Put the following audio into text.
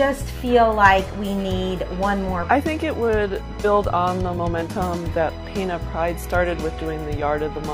just feel like we need one more I think it would build on the momentum that Pana Pride started with doing the yard of the